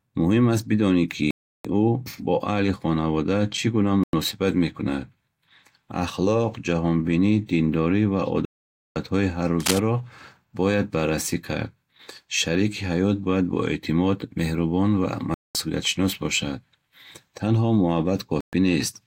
Муҳим аст бидонӣ, ки ӯ бо аҳли хонаводаат чӣ гуна муносибат мекунад. Аҳлоқ, ҷаҳонбинӣ, диндорӣ ва одатҳои ҳаррӯзаро бояд баррасӣ кард. Шарики ҳаёт бояд боэътимод, меҳрубон ва масъулиятшинос бошад. Танҳо муҳаббат кофӣ нест.